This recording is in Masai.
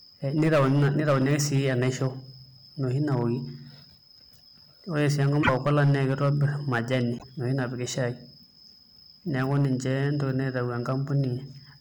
nitayuni sii enaisho enoshi naoki. Ore sii enkampuni ekokakola naa kitobir majani enoshi napiki shaai neeku ninche ntokiting naitayu enkampuni